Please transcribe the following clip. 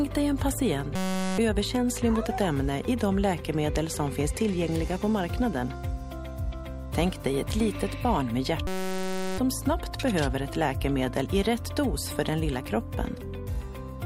Tänk dig en patient överkänslig mot ett ämne i de läkemedel som finns tillgängliga på marknaden. Tänk dig ett litet barn med som snabbt behöver ett läkemedel i rätt dos för den lilla kroppen.